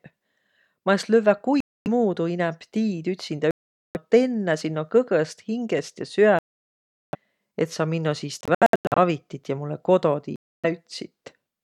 Ma es lövväq kuikimuudu inämb tiid ütsindä tennä sinno kõgõst hingest ja süämest, et sa minno siist vällä avitit ja mullõ kodotiid näütsit!